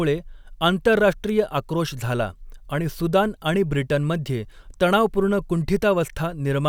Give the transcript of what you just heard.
आंतरराष्ट्रीय आक्रोश झाला आणि सुदान आणि ब्रिटनमध्ये तणावपूर्ण कुंठितावस्था निर्माण